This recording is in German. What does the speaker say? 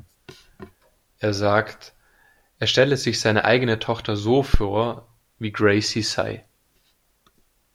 Er sagt, er stelle sich seine eigene Tochter so vor, wie Gracie sei.